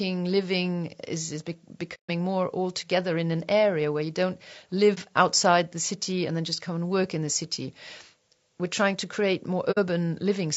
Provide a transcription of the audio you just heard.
living is, is be becoming more all together in an area where you don't live outside the city and then just come and work in the city. We're trying to create more urban living